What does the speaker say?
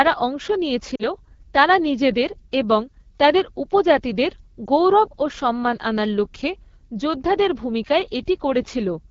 যারা অংশ নিয়েছিল তারা নিজেদের এবং তাদের উপজাতিদের গৌরব ও সম্মান আনার লক্ষ্যে যোদ্ধাদের ভূমিকায় এটি করেছিল।